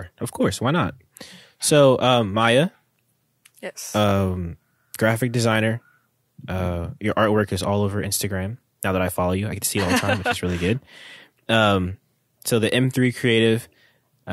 of course. Why not? So, um, Maya. Yes. Um, graphic designer. Uh, your artwork is all over Instagram. Now that I follow you, I can see it all the time, which is really good. Um, so the M3 creative.